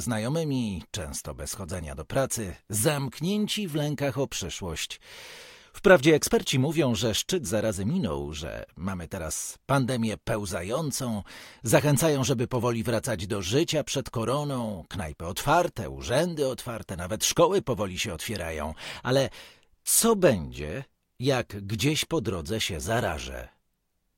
znajomymi, często bez chodzenia do pracy, zamknięci w lękach o przyszłość. Wprawdzie eksperci mówią, że szczyt zarazy minął, że mamy teraz pandemię pełzającą, zachęcają, żeby powoli wracać do życia przed koroną, knajpy otwarte, urzędy otwarte, nawet szkoły powoli się otwierają, ale co będzie, jak gdzieś po drodze się zarażę?